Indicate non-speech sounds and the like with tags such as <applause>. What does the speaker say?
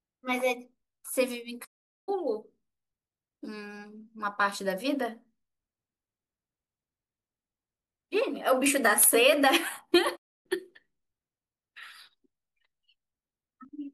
Mas é, você vive em casulo? Hum, uma parte da vida? Ih, é o bicho da seda? <laughs>